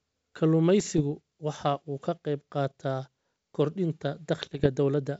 Kalluumaysigu waxa uu ka qayb qaataa kordhinta dakhliga dawladda.